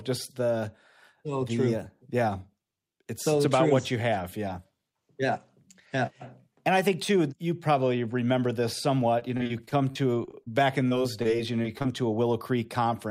just the, oh the true. Uh, yeah it's, so it's about what you have yeah yeah yeah and I think too, you probably remember this somewhat. You know, you come to back in those days. You know, you come to a Willow Creek conference,